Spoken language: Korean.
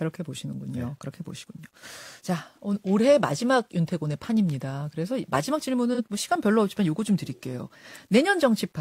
그렇게 보시는군요. 네. 그렇게 보시군요. 자, 올해 마지막 윤태곤의 판입니다. 그래서 마지막 질문은 뭐 시간 별로 없지만 요거 좀 드릴게요. 내년 정치판,